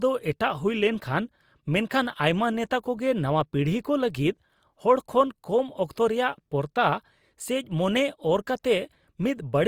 ᱫᱚ ᱮᱴᱟᱜ ᱦᱩᱭ ᱞᱮᱱᱠᱷᱟᱱ, ᱢᱮᱱᱠᱷᱟᱱ ᱟᱭᱢᱟ ᱱᱮᱛᱟ ᱠᱚᱜᱮ ᱱᱟᱣᱟ ᱯᱤᱲᱦᱤ ᱠᱚ ᱞᱟᱹᱜᱤᱫ ᱦᱚᱲ ᱠᱷᱚᱱ ᱠᱚᱢ ᱚᱠᱛᱚ ᱨᱮᱭᱟᱜ ᱯᱚᱨᱛᱟ ᱥᱮᱡ ᱢᱚᱱᱮ ᱚᱨ ᱠᱟᱛᱮᱜ ᱢᱤᱫ ᱵᱟᱹᱲᱤᱡ